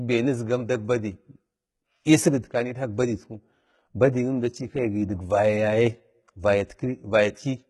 be nizga əmdak badai isigitkanai idkak badaitku badai gi dik vaya yaye vatjatk